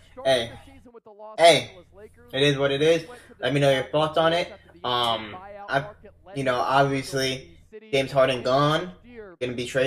hey, hey, it is what it is. Let me know your thoughts on it. Um, I you know, obviously, James Harden gone, gonna be